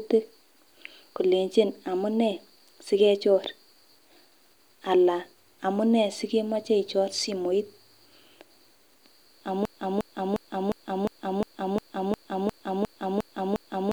kolenjin amunee sikechor ala amunee sikemoche ichor simoit amun